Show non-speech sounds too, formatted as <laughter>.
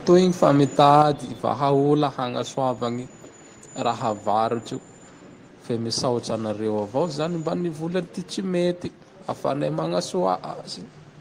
atoy <noise> fa mitady <noise> vahaola <noise> hanasoavagne <noise> raha <noise> avarotrio. <noise> Fe misaotry <noise> anareo <noise> avao z <noise> any mba nivola <noise> ty tsy mety <noise> ahafanay <noise> manasoa <noise> azy! <noise>